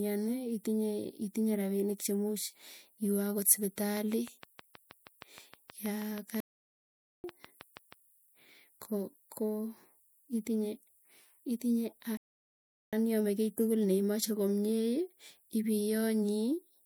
itinye itinye itinye rapinik chemuch, iwee ako sipitali yakararan ko ko, itinye iame kiiy tukul niimache komiei ipiyonyi.